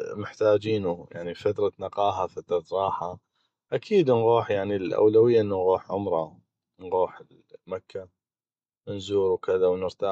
محتاجينو يعني فتره نقاهة فتره راحه اكيد الاولوية انو نغوح عمره نغوح ل مكة نزور وكذا نرتاح